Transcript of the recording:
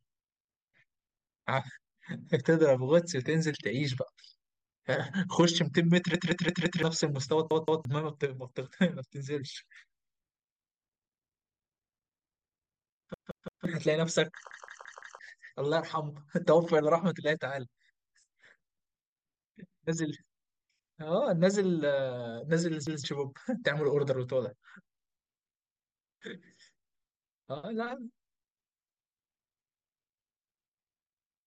تضرب غطس وتنزل تعيش بقى خش 200 متر لجوه انت في نفس المستوى الميه الميه ما بت- ما بت- ما بتنزلش خطوتين هتلاقي نفسك الله يرحمه توفى الى رحمه الله تعالى نازل اه نازل آه، نازل سبونج بوب تعمل اوردر وتقعد اه لا